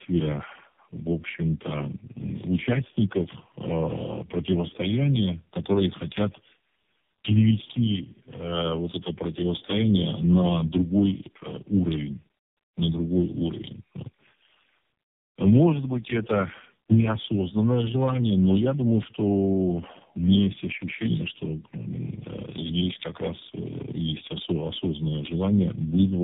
в общем-то, участников э, противостояния, которые хотят перевести э, вот это противостояние на другой э, уровень, на другой уровень. Вот. Может быть, это неосознанное желание, но я думаю, что у меня есть ощущение, что э, здесь как раз э, есть осознанное желание вызвать